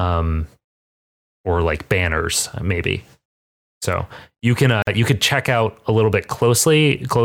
um, or like banners, maybe. So you can uh, you could check out a little bit closely